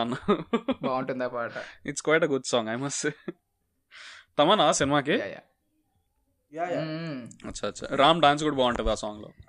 Fun బాగుంటుంది ఆ పాట it's quite a good song I మస్ తమనా సినిమాకి mm. అచ్చా అచ్చా రామ్ డాన్స్ కూడా బాగుంటుంది ఆ సాంగ్లో